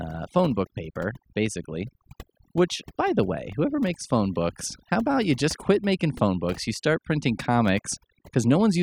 uh, phone book paper, basically. Which, by the way, whoever makes phone books, how about you just quit making phone books? You start printing comics because no one's